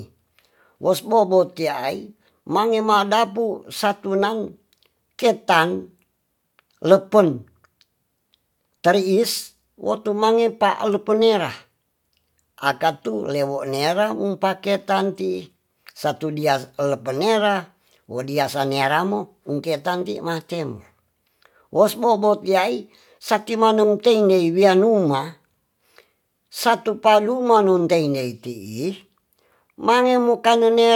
wosbobot tiai mangemadapu satunang ketan lepen tariis wo tumange pa lapenera akatung lewo' nera wungpaketan ti satu dias lapenera wo dias sanearamo engke tanti matemu wos bobot diai sati manung teinde wianuma satupaduma nuntendei ti'i mangemo kangen nea